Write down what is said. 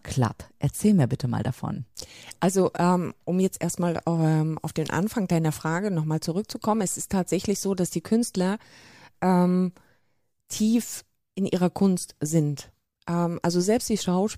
Club gab. Erzähl mir bitte mal davon. Also ähm, um jetzt erstmal ähm, auf den Anfang deiner Frage nochmal zurückzukommen, es ist tatsächlich so, dass die Künstler ähm, tief in ihrer Kunst sind. Ähm, also selbst die